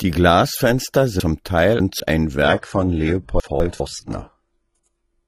Die Glasfenster sind zum Teil ein Werk von Leopold Forstner.